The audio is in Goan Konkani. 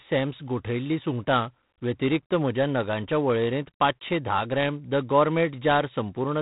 सॅम्स गोठयल्ली सुंगटां व्यतिरीक्त म्हज्या नगांच्या वळेरेंत पांचशें धा ग्राम द गॉरमेट जार संपूर्ण